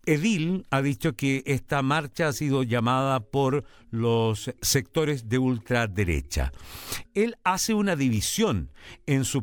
Edil ha dicho que esta marcha ha sido llamada por los sectores de ultraderecha. Él hace una división en su